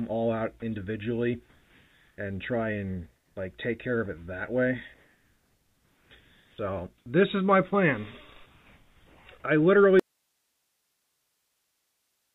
them all out individually and try and like take care of it that way. So this is my plan. I literally angriest